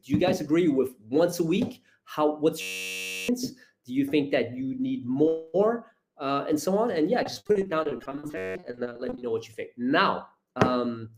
Do you guys agree with once a week? How? What's experience? Do you think that you need more uh, and so on? And yeah, just put it down in the comment section and uh, let me know what you think. Now, um,